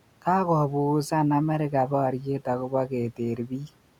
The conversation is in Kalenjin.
Kakopuusan Amerika baryet akobo keteer biik